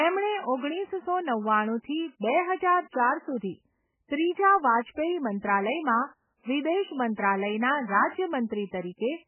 તેમણે ઓગણીસસો નવ્વાણુંથી બે હજાર ચાર સુધી ત્રીજા વાજપેયી મંત્રાલયમાં વિદેશ મંત્રાલયના રાજ્ય મંત્રી તરીકે